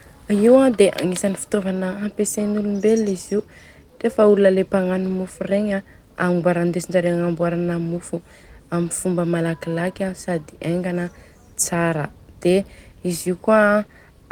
Io an dia agnisany fitaovana ampiasain'olombelona izy io, ndrindra fa le olona mpagnano mofo regny a agnomboarana indesinjareo agnamboarana mofo, amin'ny fomba malakilaky sady engana.